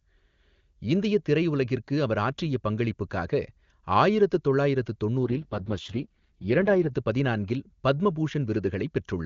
இந்தியத் திரையுலகிற்கு அவர் ஆற்றிய பங்களிப்புக்காக ஆயிரத்து தொள்ளாயிரத்து தொண்ணூறில் பத்மஸ்ரீ, இரண்டாயிரத்து பதினான்கில் பத்ம பூஷண் விருதுகளை பெற்றுள்ளார்.